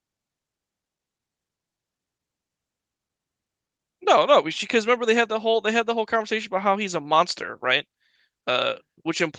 No, no, she because remember they had the whole they had the whole conversation about how he's a monster, right? Uh, which